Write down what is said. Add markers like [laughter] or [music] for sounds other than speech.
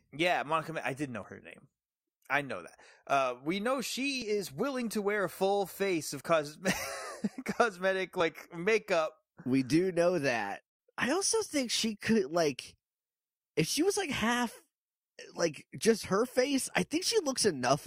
Yeah, Monica May. I did know her name. I know that. Uh, we know she is willing to wear a full face of cos- [laughs] cosmetic like makeup. We do know that. I also think she could like if she was like half like just her face, I think she looks enough